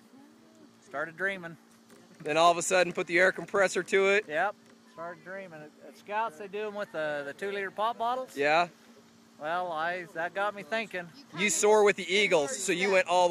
Started dreaming. Then all of a sudden put the air compressor to it? Yep. Started dreaming. At Scouts, they do them with the, the two-liter pop bottles. Yeah. Well, I that got me thinking. You soar with the Eagles, so you went all